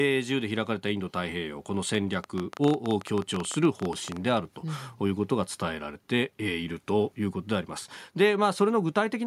ー、自由で開かれたインド太平洋、この戦略を強調する方針であるということが伝えられれているということであります。で、まあ、それの具体的